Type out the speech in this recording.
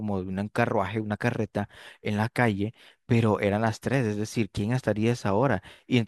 como de un carruaje, una carreta en la calle, pero eran las tres, es decir, ¿quién estaría a esa hora? Y